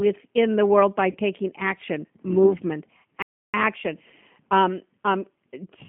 within the world by taking action mm-hmm. movement action um, um,